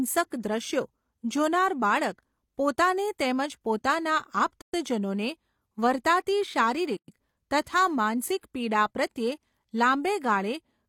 હિંસક દ્રશ્યો, જોનાર બાળક, પોતાને તેમજ પોતાનાં આપ્તજનોને, વરતાતી શારીરિક, તથા માનસિક પીડા પ્રત્યે લાંબે ગાળે